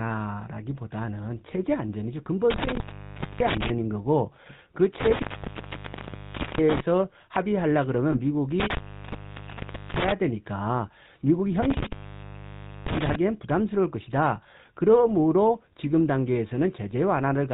완화라기보다는 체제 안전이죠. 근본적인 안전인 거고 그 체제 단계에서 합의하려 그러면 미국이 되니까 미국이 현 하기엔 부담스러울 것이다. 그러므로 지금 단계에서는 제재 완화를